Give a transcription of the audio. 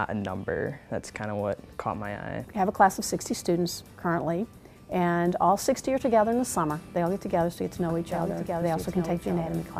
a number. That's kind of what caught my eye. I have a class of 60 students currently. And all 60 are together in the summer. They all get together so you get to know each other. They also can take the anatomy